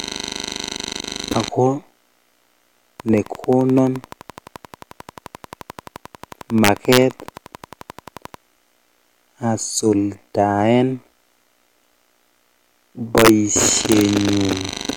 ako nekonon maket asuldaen boishenyun